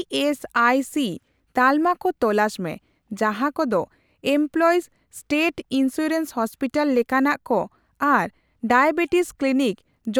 C I C ᱛᱟᱞᱢᱟ ᱠᱚ ᱛᱚᱞᱟᱥ ᱢᱮ ᱡᱟᱦᱟ ᱠᱚᱫᱚ ᱮᱢᱯᱞᱚᱭᱤᱥ ᱥᱴᱮᱴ ᱤᱱᱥᱩᱨᱮᱱᱥ ᱦᱚᱥᱯᱤᱴᱟᱞ ᱞᱮᱠᱟᱱᱟᱜ ᱠᱚ ᱟᱨ ᱰᱟᱭᱟᱵᱮᱴᱤᱥ ᱠᱞᱤᱱᱤᱠ